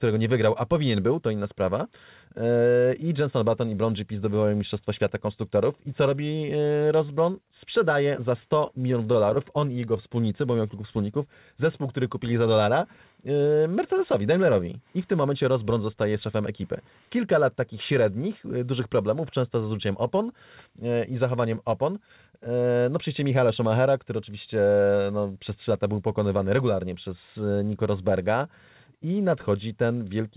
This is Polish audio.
którego nie wygrał, a powinien był, to inna sprawa. E, I Jenson Baton i Brown GP zdobywają mistrzostwo świata konstruktorów. I co robi e, Rosbron? Sprzedaje za 100 milionów dolarów, on i jego wspólnicy, bo miał kilku wspólników, zespół, który kupili za dolara, Mercedesowi, Daimlerowi. I w tym momencie Rosbron zostaje szefem ekipy kilka lat takich średnich, e, dużych problemów, często z zużyciem opon e, i zachowaniem opon. E, no przyjście Michaela Schumachera, który oczywiście no, przez trzy lata był pokonywany regularnie przez Nico Rosberga i nadchodzi ten wielki